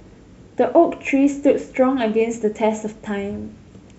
the oak tree stood strong against the test of time